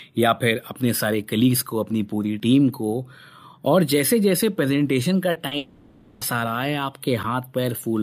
या फिर अपने सारे कलीग्स को अपनी पूरी टीम को और जैसे जैसे प्रेजेंटेशन का टाइम आ रहा है आपके हाथ पैर फूल